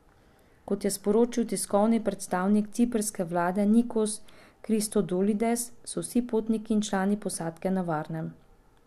Kot je sporočil tiskovni predstavnik ciprske vlade Nikos Kristodulides, so vsi potniki in člani posadke na varnem.